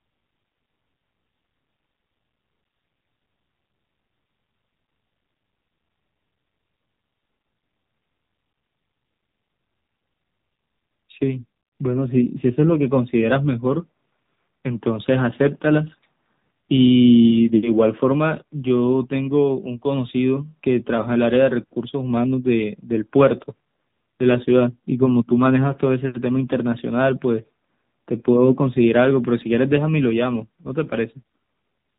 sí, bueno, si, si eso es lo que consideras mejor, entonces acéptalas. Y de igual forma, yo tengo un conocido que trabaja en el área de recursos humanos de, del puerto. de la ciudad. Y como tú manejas todo ese tema internacional, pues te puedo conseguir algo, pero si quieres déjame y lo llamo, ¿no te parece?